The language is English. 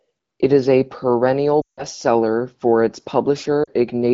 It is a perennial bestseller for its publisher, Ignatius